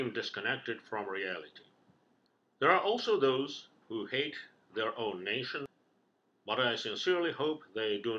disconnected from reality. There are also those who hate their own nation, but I sincerely hope they do